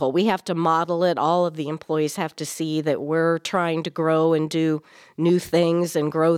We have to model it. All of the employees have to see that we're trying to grow and do new things and grow